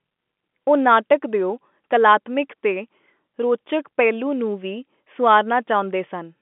ਉਹ ਨਾਟਕ ਦਿਓ ਕਲਾਤਮਿਕ ਤੇ ਰੌਚਕ ਪਹਿਲੂ ਨੂੰ ਵੀ ਸੁਆਰਨਾ ਚਾਹੁੰਦੇ ਸਨ.